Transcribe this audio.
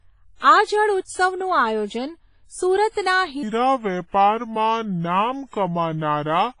આ જળઉત્સવનું આયોજન સુરતના હીરાવેપારમાં નામ કમાનારા